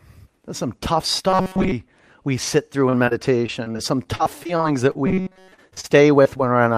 There's some tough stuff we we sit through in meditation. There's some tough feelings that we stay with when we're on